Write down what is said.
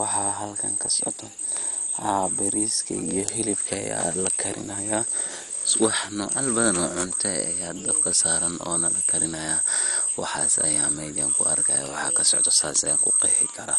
cunta iyo xilib lakarinayo ayaa mesha kasocdan oo marka sas ayan aniga kuqexi karaa.